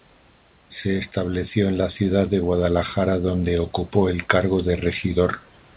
Se estableció en la ciudad de Guadalajara donde ocupó el cargo de regidor.